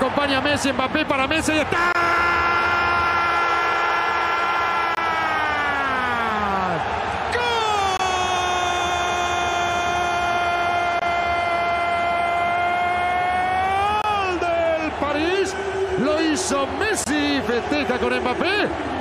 acompaña a Messi. Mbappé para Messi. ¡Está! París. Lo hizo Messi. Festeja con Mbappé.